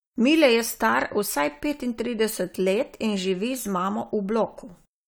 Mile je star vsaj petintrideset let in živi z mamo v bloku.